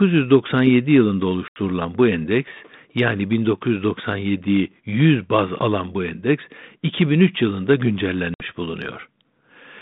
1997 yılında oluşturulan bu endeks yani 1997'yi 100 baz alan bu endeks 2003 yılında güncellenmiş bulunuyor.